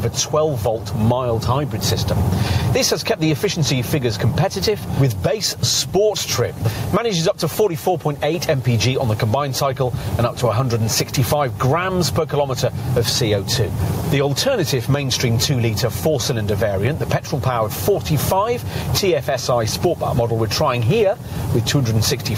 a 12 volt mild hybrid system. This has kept the efficiency figures competitive with base sports trim. Manages up to 44.8 mpg on the combined cycle and up to 165 grams per kilometre of CO2. The alternative mainstream 2 litre four cylinder variant, the petrol powered 45 TFSI Sportback model we're trying here with 265